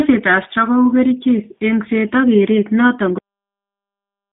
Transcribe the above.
ab stroke kou kerichek, eng'set ak keret notok ko